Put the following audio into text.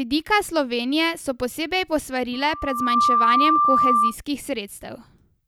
vidika Slovenije so posebej posvarile pred zmanjševanjem kohezijskih sredstev.